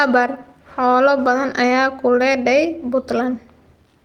Abaar: Xoolo badan ayaa ku le’day Puntland